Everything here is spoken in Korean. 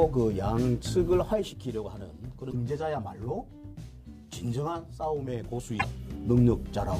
그 양측을 화해시키려고 하는 그런 중재자야말로 진정한 싸움의 고수이자 능력자라고